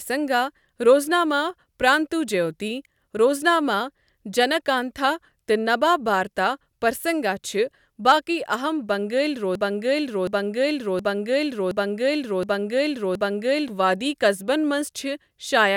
پرسنگا، روزنامہٕ پرانتوجیوتی، روزنامہٕ جَنَکانٛتھا تہٕ نبابارتا پرسنگا چھِ باقی اہَم بنگٲلی وادی قصبن منٛز چھِ شایع